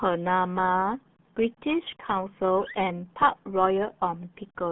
Pernama British Council and Park Royal on Pickering